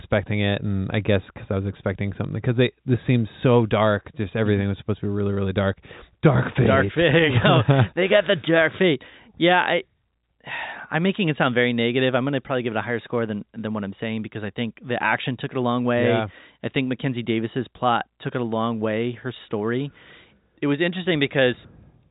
expecting it, and I guess because I was expecting something because this seems so dark. Just everything mm-hmm. was supposed to be really, really dark. Dark fate. Dark fate. oh, they got the dark fate. Yeah, I I'm making it sound very negative. I'm going to probably give it a higher score than than what I'm saying because I think the action took it a long way. Yeah. I think Mackenzie Davis's plot took it a long way. Her story, it was interesting because